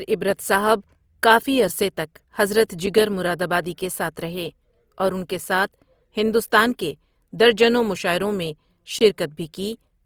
عبرت ؔصاحب کافی عرصے تک حضرت جگرؔ مرادآبادی کے ساتھ رہے اور ان کے ساتھ ہندوستان کے درجنوں مشاعروں میں شرکت بھی کی